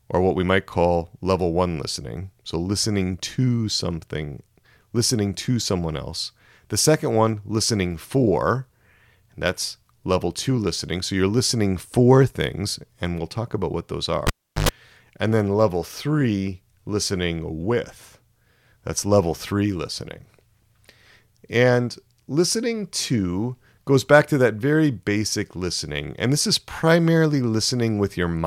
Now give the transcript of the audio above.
or what we might call level one listening. So listening to something, listening to someone else. The second one, listening for, and that's level two listening. So you're listening for things, and we'll talk about what those are. And then level three, listening with. That's level three listening. And listening to goes back to that very basic listening, and this is primarily listening with your